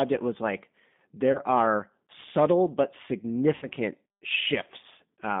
it was like there are subtle but significant shifts uh,